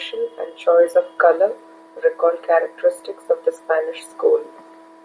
and choice of colour recall characteristics of the Spanish school.